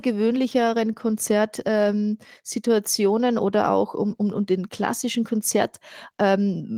außergewöhnlicheren Konzertsituationen ähm, oder auch um, um, um den klassischen Konzertrahmen